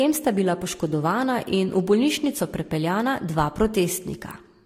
tem sta bila poškodovana in v bolnišnico prepeljana dva protestnika.